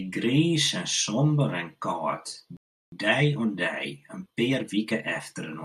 griis en somber en kâld, dei oan dei, in pear wike efterinoar.